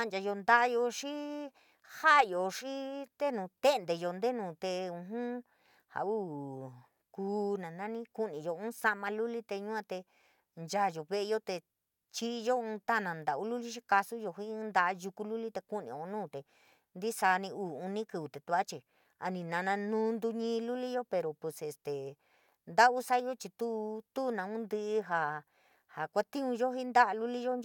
ja’anchayo nta’ayo xii, ja’ayo xii, ntnu te’enteyo ntenu te ujun jauu kuu na nani kuniyo ín sa’ama luli te yua te nchayi ve’eyo te, chi’iyo ín tana ntau luli xii kaasuyo jii in nta’a yuku luli te ku’unio nuu, te ntesaani uy, uni, kíuu te tuua chii a ni nana nuuntu ñii luliyo, pero pues este ntau sa’ayo chii tuu tu naunti’i jaa jaa kuantiunyo jii nta’a luliyo,